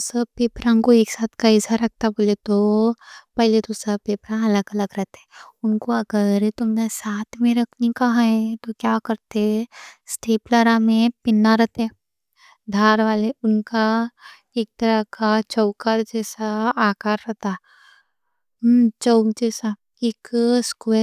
اس پیپراں کو ایک ساتھ کیسا رکھتا بولے تو۔ پہلے تو پیپراں الگ الگ رہتے، ان کو اگر تم نا ساتھ میں رکھنی کا ہے تو کیا کرتے۔ سٹیپلرہ میں پنہ رہتے، دھار والے، ان کا ایک طرح کا چوکر جیسا آکار رہتا، چوک جیسا ایک سکوئر